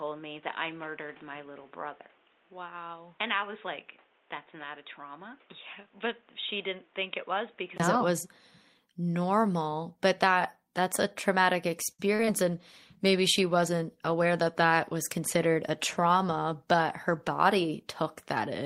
told me that I murdered my little brother. Wow. And I was like, that's not a trauma. Yeah, but she didn't think it was because no. it was normal, but that that's a traumatic experience and maybe she wasn't aware that that was considered a trauma, but her body took that in,